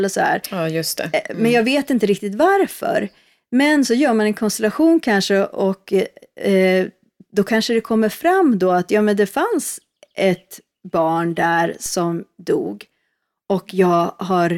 så här. Ja, just det. Eh, mm. Men jag vet inte riktigt varför. Men så gör man en konstellation kanske och eh, då kanske det kommer fram då att ja men det fanns ett barn där som dog och jag har,